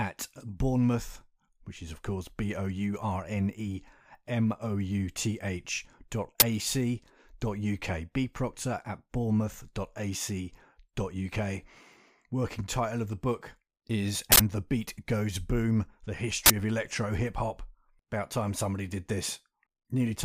at Bournemouth which is of course b o u r n e m o u t h dot a c dot uk. bproctor at Bournemouth dot ac dot uk. Working title of the book is "And the Beat Goes Boom: The History of Electro Hip Hop." About time somebody did this. Nearly